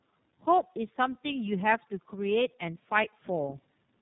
hope is something you have to create and fight for